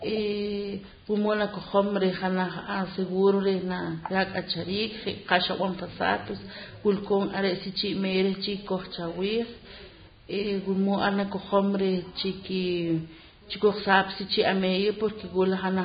Ee wulmood nakojom reh janaj aseguro reh na reh ak'achariik je' qa' xab'an pasaar pues wulkoon are' sichii' meeya reh chikikoj cha'awiij ee wulmood ar nakojom reh chikii chikoqsaa pa sichii' ameeya porque wula janaj